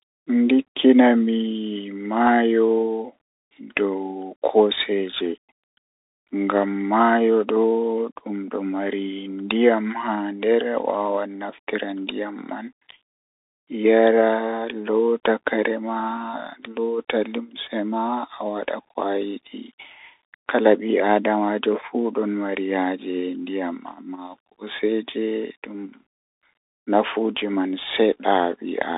Ndikkinami maayo dow kooseeje ngam maayo do don mari ndiyam haa nbder jei awawata yarugo ndiyamman yara loota loota limsema awada ko ayidi kala bi adamaajo fu don mai haaje ndiyam amma kooseje nafu maajum sedda